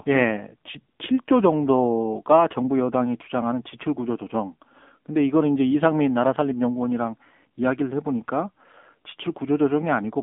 예. 7조 정도가 정부 여당이 주장하는 지출 구조 조정. 근데 이거는 이제 이상민 나라살림연구원이랑 이야기를 해 보니까 지출 구조 조정이 아니고